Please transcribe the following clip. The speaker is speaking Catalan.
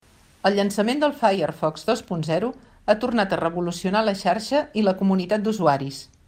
El llançament del Firefox dos punt zero ha tornat a revolucionar la xarxa i la comunitat d'usuaris.